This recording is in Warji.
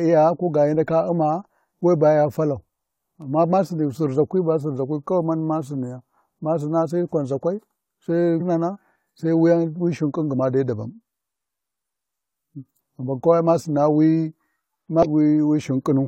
iyaa ko ga hyi ndaka U’mma, we ba ya falau, amma wa Sini siʒakwi kawa mani ma siniya ma sinaa, Sai kwanʒakwai Sai garnana Sai gma wuyan wi shinkhin gma dabban bankwa we ma sinaa, ma wa shinƙinu.